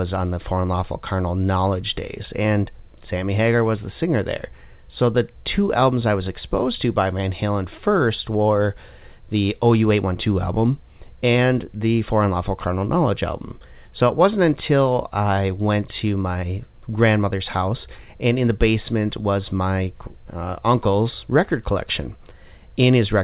was on the For Unlawful Carnal Knowledge days, and Sammy Hagar was the singer there. So the two albums I was exposed to by Van Halen first were the OU812 album and the For Unlawful Carnal Knowledge album. So it wasn't until I went to my grandmother's house, and in the basement was my uh, uncle's record collection in his